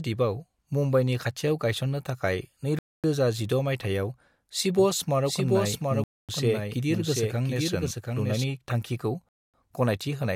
दिपाव मुंबाईनि खाथियाव गायस'ननो थाखाय 2016 मायथाइयाव शिव स्मारक होननाय मुंसे गिदिर गोसोखां नेरसोन लुनायनि थांखिखौ गनायथि होनाय